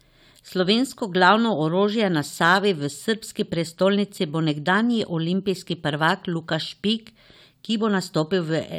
Slovensko glavno orožje na Savi v srbski prestolnici bo nekdanji olimpijski prvak Luka Špik, ki bo nastopil v